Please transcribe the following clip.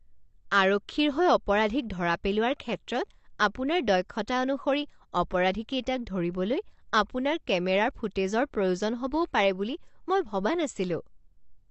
আৰক্ষীৰ হৈ অপৰাধীক ধৰা পেলোৱাৰ ক্ষেত্ৰত আপোনাৰ দক্ষতা অনুসৰি অপৰাধীকেইটাক ধৰিবলৈ আপোনাক কেমেৰা ফুটেজৰ প্ৰয়োজন হ'বও পাৰে বুলি মই ভবা নাছিলোঁ।